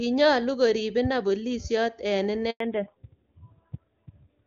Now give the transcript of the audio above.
Kinyalu korib ine bolisyoot en inendet